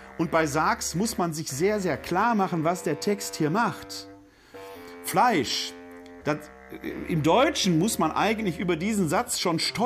Und bei Sargs muss man sich sehr, sehr klar machen, was der Text hier macht. Fleisch. Das, äh, Im Deutschen muss man eigentlich über diesen Satz schon